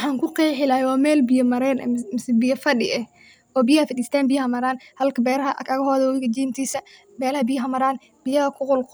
Waxan kuqeexi lahay waa Mel biya mareyn eh misee biya fadhiye oo biyaha faristan biyaha maraan halka beeraha agahooga webiga jintisa melaha biyaha maraan biyaha qulqulan